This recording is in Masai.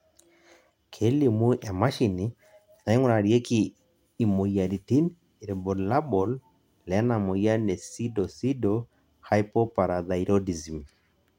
kelimu emashini naingurarieki imoyiaritin irbulabol lena moyian e Pseudopseudohypoparathyroidism.